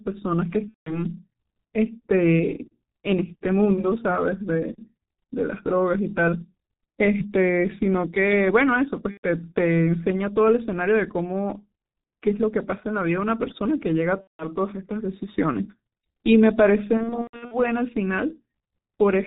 personas que están este, en este mundo, ¿sabes? De, de las drogas y tal. Este, sino que, bueno, eso, pues te, te enseña todo el escenario de cómo, qué es lo que pasa en la vida de una persona que llega a todas estas decisiones. Y me parece muy bueno el final, por